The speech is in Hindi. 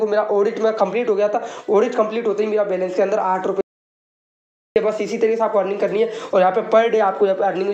मेरा ऑडिट में कंप्लीट हो गया था ऑडिट कंप्लीट होते ही मेरा बैलेंस बैलेंस के अंदर आठ रुपये है बस इसी तरीके से आपको अर्निंग करनी है और यहाँ पे पर डे आपको यहाँ पे अर्निंग